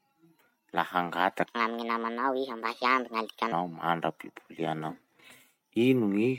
la hangataky gn'amy gny namanao iha mba hiamby gn'alikanao mandra mpipolianao. Ino gny